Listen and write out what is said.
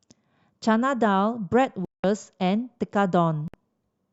Chana Dal Bratwurst and Tekkadon